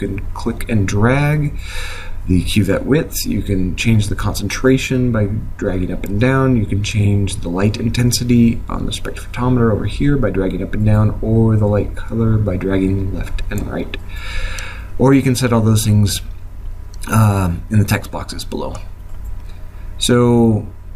can click and drag the cuvette width. You can change the concentration by dragging up and down. You can change the light intensity on the spectrophotometer over here by dragging up and down, or the light color by dragging left and right. Or you can set all those things uh, in the text boxes below. So